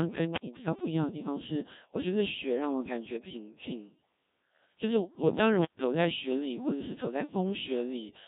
跟你比较不一样的地方是，我觉得雪让我感觉平静。就是我当然走在雪里，或者是走在风雪里，